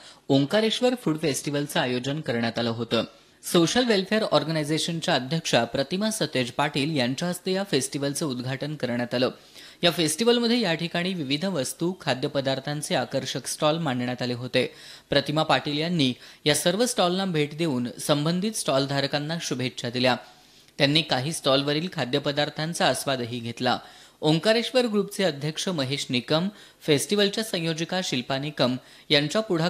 Omkareshwar food फेस्टिवलचं आयोजन करण्यात आलं होतं सोशल वेलफेअर ऑर्गनायझेशनच्या अध्यक्षा प्रतिमा सतेज पाटील यांच्या हस्ते या फेस्टिवलचं उद्घाटन करण्यात आलं या फेस्टिवलमध्ये या ठिकाणी विविध वस्तू खाद्यपदार्थांचे आकर्षक स्टॉल मांडण्यात आले होते प्रतिमा पाटील यांनी या सर्व स्टॉलना भेट देऊन संबंधित स्टॉलधारकांना शुभेच्छा दिल्या त्यांनी काही स्टॉलवरील खाद्यपदार्थांचा आस्वादही घेतला ओंकारेश्वर ग्रुपचे अध्यक्ष महेश निकम फेस्टिवलच्या संयोजिका शिल्पा निकम यांच्या